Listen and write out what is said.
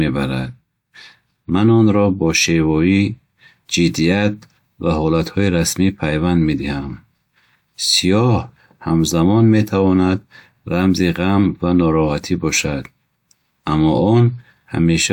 мебарад. Ман онро бо шевоӣ, ҷиддият ва ҳолатҳои расмӣ пайванд медиҳам. Сиёҳ ҳамзамон метавонад рамзи ғам ва нороҳатӣ бошад. Аммо он ҳамеша